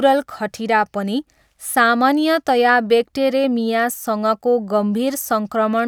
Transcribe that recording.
खटिरा पनि सामान्यतया ब्याक्टेरेमियासँगको गम्भीर सङ्क्रमणका